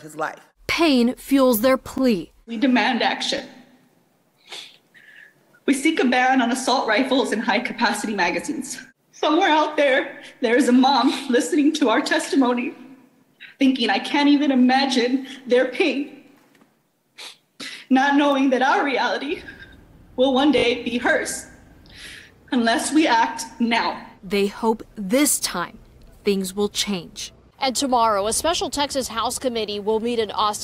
his life. Pain fuels their plea. We demand action. We seek a ban on assault rifles and high capacity magazines. Somewhere out there, there is a mom listening to our testimony, thinking, I can't even imagine their pain, not knowing that our reality will one day be hers, unless we act now. They hope this time things will change. And tomorrow, a special Texas House committee will meet in Austin